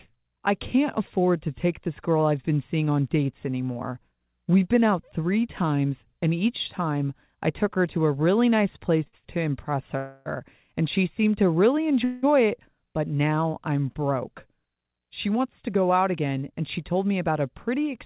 I can't afford to take this girl I've been seeing on dates anymore. We've been out three times, and each time I took her to a really nice place to impress her, and she seemed to really enjoy it, but now I'm broke. She wants to go out again, and she told me about a pretty